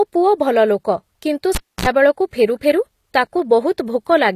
ପୁଅ ଭଲଲୋକ, କିନ୍ତୁ ସନ୍ଧ୍ୟାବେଳକୁ ଫେରୁ ଫେରୁ, ତା’କୁ ବହୁତ୍ ଭୋକ